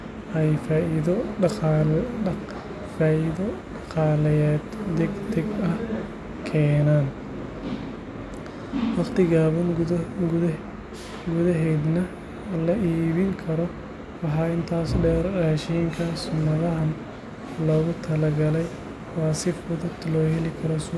ay faa'iido dhaqaaleyeed degdeg ah keenaan, wakhti gaaban gudaheedna la iibin karo. Waxaa intaas dheer, raashinka summadahan loogu talagalay waa si fudud loo heli karo